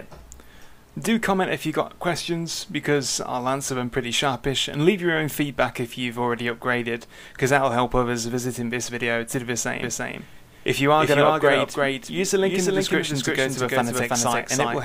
Do comment if you got questions, because I'll answer them pretty sharpish, and leave your own feedback if you've already upgraded, because that'll help others visiting this video to do the same. If you are going to upgrade, use the link in the description to go to the Fanatec site and it will